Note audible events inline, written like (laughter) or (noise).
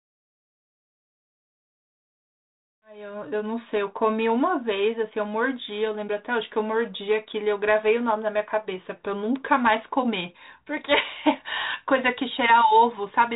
Ai, eu, eu não sei. Eu comi uma vez, assim, eu mordi. Eu lembro até hoje que eu mordi aquilo. e Eu gravei o nome na minha cabeça pra eu nunca mais comer. Porque (laughs) coisa que cheira a ovo, sabe?